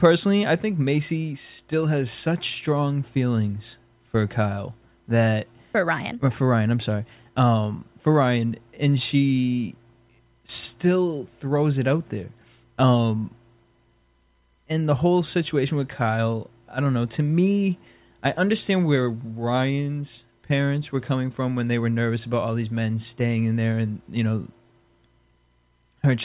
personally, I think Maci still has such strong feelings for Kyle that for Ryan. Or for Ryan, I'm sorry. Um, for Ryan, and she still throws it out there. Um, and the whole situation with Kyle, I don't know. To me, I understand where Ryan's parents were coming from when they were nervous about all these men staying in there and, you know, her